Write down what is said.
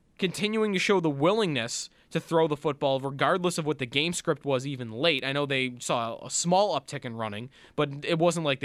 continuing to show the willingness to throw the football, regardless of what the game script was, even late. I know they saw a small uptick in running, but it wasn't like they